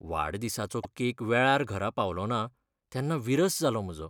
वाडदिसाचो cake वेळार घरा पावलोना तेन्ना विरस जालो म्हजो.